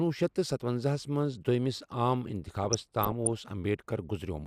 کنُوہ شیتھ تہٕ ستۄنزا ہَس منٛز دویمِس عام انتخابس تام اوس امبیڈکر گُزرومُت۔